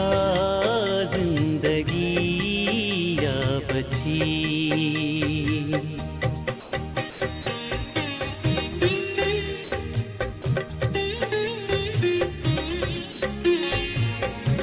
जिन्दगी या बची